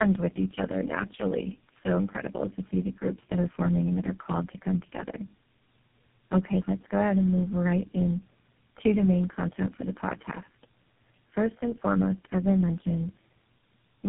with each other naturally. It's so incredible to see the groups that are forming and that are called to come together. Okay, let's go ahead and move right in to the main content for the podcast. First and foremost, as I mentioned,